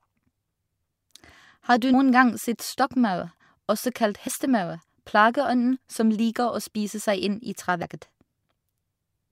Har du noen gang sett stokkmaur, også kalt hestemaur, plageånden som liker å spise seg inn i treverket?